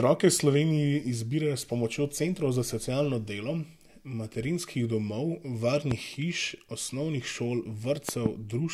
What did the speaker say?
Otroke v Sloveniji izbirajo s pomočjo centrov za socialno delo, materinskih domov, varnih hiš, osnovnih šol, vrtcev,